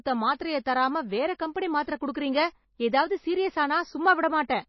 மாத்திரைய தராம, வேற கம்பெனி மாத்திர கொடுக்கறீங்க? எதாவது சீரியஸ் ஆனா சும்மா விடமாட்டேன்.